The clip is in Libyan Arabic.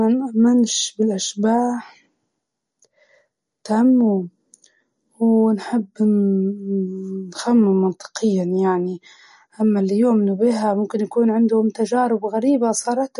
إنه ربي